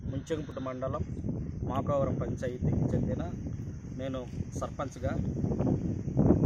బుచ్చంగుపుట్టు మండలం మాకావరం పంచాయతీకి చెందిన నేను సర్పంచ్గా